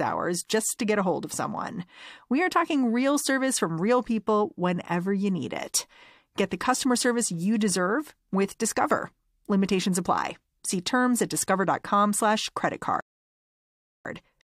hours just to get a hold of someone. We are talking real service from real people whenever you need it. Get the customer service you deserve with Discover. Limitations apply. See terms at discover.com slash credit card.